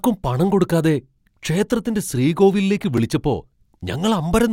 പണം കൊടുക്കാതെ ക്ഷേത്രത്തിന്റെ ശ്രീകോവിലിലേക്ക് വിളിച്ചപ്പോ ഞങ്ങൾ അമ്പരന്നു.